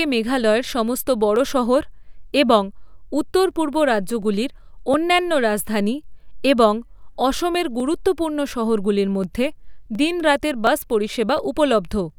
মেঘালয়ের সমস্ত বড় শহর এবং উত্তর পূর্ব রাজ্যগুলির অন্যান্য রাজধানী এবং অসমের গুরুত্বপূর্ণ শহরগুলির মধ্যে দিন রাতের বাস পরিষেবা উপলব্ধ।